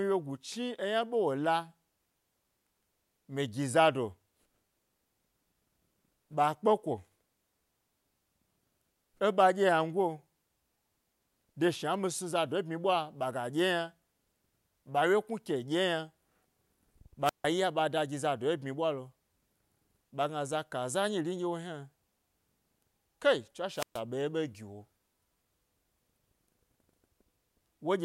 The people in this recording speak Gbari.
wyegu chni eyna ɓewola mi gi wyegu chni eyna ɓewola mi gi zado ɓa kpe ko, eɓa ɗye yango de shna mi snu zado eɓmyi ɓwa ɓaga ɗye yna ɓa wyeknu ke ɗye yna iya ɓa da gi zado ebmyi ɓwa lo, ɓagna za ka zanyi ri nɗye wo hna, kai tswashe ɓe ye ɓe giwo, wo